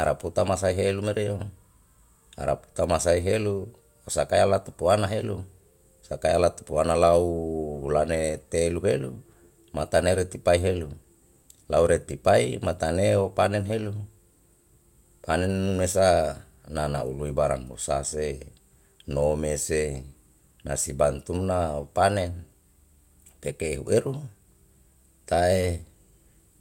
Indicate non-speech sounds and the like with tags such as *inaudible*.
araputa masai helu merio, araputa masai helu osakae latu puana helu, sakae latu puana lau hulane telu helu matane retipai helu lau retipai matane opanen helu, panen mesa unana ului barang musa se nome se na si bantumna *hesitation* panen. peke ehu eru tae